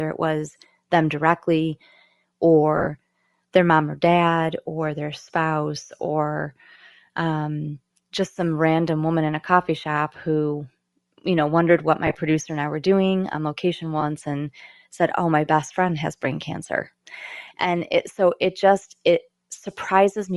it was them directly or their mom or dad or their spouse or um, just some random woman in a coffee shop who, you know, wondered what my producer and I were doing on location once and said, "Oh, my best friend has brain cancer," and it so it just it surprises me